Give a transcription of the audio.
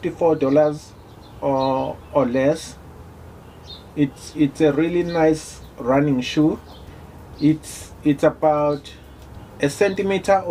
54 dollars or, or less. It's, it's a really nice running shoe. It's, it's about a centimeter or